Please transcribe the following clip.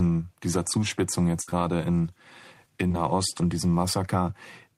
diesem, dieser Zuspitzung jetzt gerade in, in Nahost und diesem Massaker